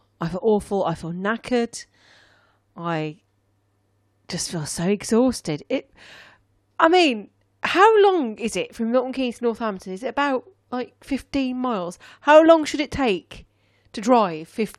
I feel awful. I feel knackered. I just feel so exhausted. It I mean, how long is it from Milton Keynes to Northampton? Is it about like 15 miles? How long should it take to drive 15